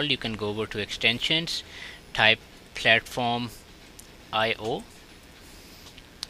you can go over to extensions type platform IO